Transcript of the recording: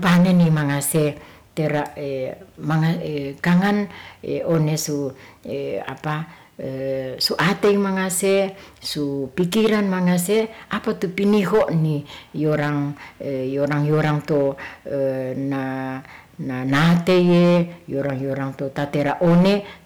panen ni mangase tera' kangan onesu suatey mangase su pikiran mangase apatu piniho niyorang yorang to na nateye yorang yorang tu tatera one